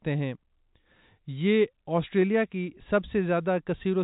کرتے ہیں یہ آسٹریلیا کی سب سے زیادہ کثیر و